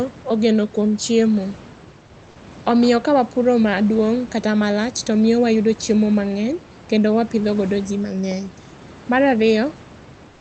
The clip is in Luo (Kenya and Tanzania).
ogeno kwom chiemo. Omio kawpuro maduong' kata malach tomio wayudo chiemo mang'eny, kendo wapidho godo jii mang'eny. Marario,